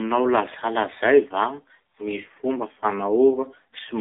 lazalazay va ny fomba fanaova